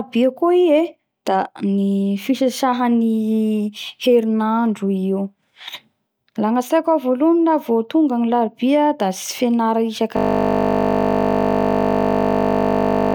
alarobia koa i e da ny fisasahany ny herinandro i io la gnatsaiko ao voalohany la tonga ny alarobia da tsy fenara isakariva regny